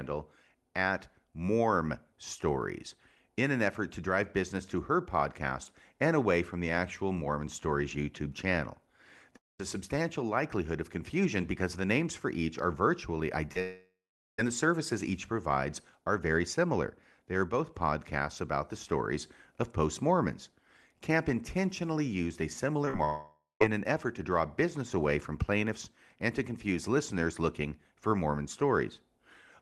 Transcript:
handle at Morm Stories in an effort to drive business to her podcast and away from the actual Mormon Stories YouTube channel. a substantial likelihood of confusion because the names for each are virtually identical the services each provides are very similar. They are both podcasts about the stories of post Mormons. Camp intentionally used a similar mark in an effort to draw business away from plaintiffs and to confuse listeners looking for Mormon stories.